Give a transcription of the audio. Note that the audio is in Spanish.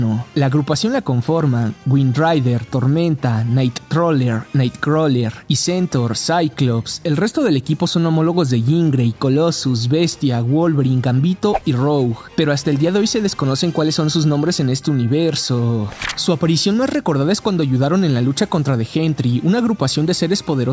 La agrupación la conforman Windrider, Tormenta, Night Nightcrawler y Centaur, Cyclops. El resto del equipo son homólogos de Jean Colossus, Bestia Wolverine, Gambito y Rogue, pero hasta el día de hoy se desconocen cuáles son sus nombres en este universo. Su aparición más recordada es cuando ayudaron en la lucha contra The Gentry, una agrupación de seres poderosos